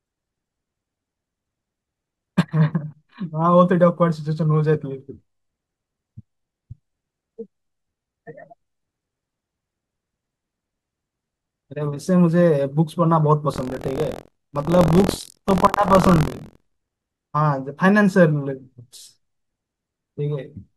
हाँ वो तो awkward सिचुएशन हो जाती है फिर। अरे वैसे मुझे बुक्स पढ़ना बहुत पसंद है ठीक है मतलब बुक्स तो पढ़ना पसंद है हाँ फाइनेंस से related। ठीक है